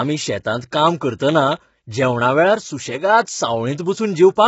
आमी शेतांत काम करतना जेवणा वेळार सुशेगाद सावळेंत बसून जेवपाक